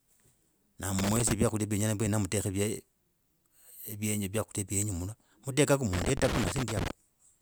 na mwesye vyakhulia vyo mutekha, vya, vyenyu vyakutia vyenyu muno, nimudekako mundetaku nasye ndyako,